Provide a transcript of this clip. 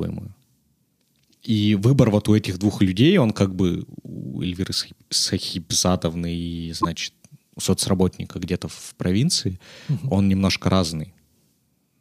И выбор вот у этих двух людей, он как бы у Эльвиры Сахибзадовны и, значит, соцработника где-то в провинции, угу. он немножко разный.